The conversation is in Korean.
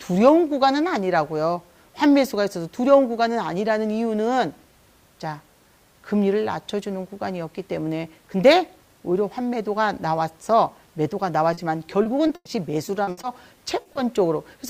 두려운 구간은 아니라고요. 환매수가 있어서 두려운 구간은 아니라는 이유는 자 금리를 낮춰주는 구간이었기 때문에 근데 오히려 환매도가 나왔어 매도가 나왔지만 결국은 다시 매수를 하면서 채권 쪽으로 그래서